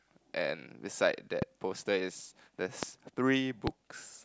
and beside that poster is this three books